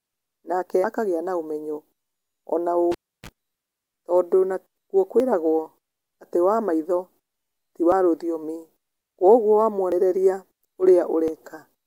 nake akagĩa na ũmenyo ona tondũ nakuo kwĩragwo atĩ wamaitho ti warũthiomi, koguo wamwonereria ũrĩa ũreka